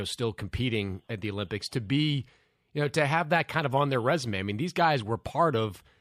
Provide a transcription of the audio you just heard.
know still competing at the Olympics, to be you know to have that kind of on their resume. I mean, these guys were part of